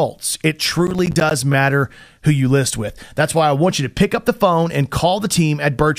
results? It truly does matter who you list with. That's why I want you to pick up the phone and call the team at Birch